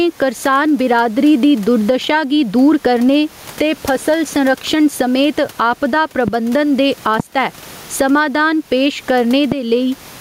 करसान बिरादरी दी दुर्दशा गी दूर करने ते फसल संरक्षण समेत आपदा प्रबंधन दे आस्तै समाधान पेश करने दे लेई